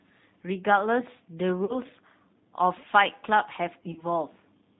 regardless the rules of Fight Club have evolved